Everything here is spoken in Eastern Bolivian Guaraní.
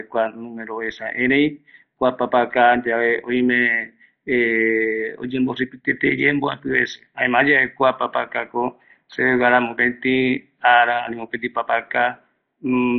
rojoreta ipuere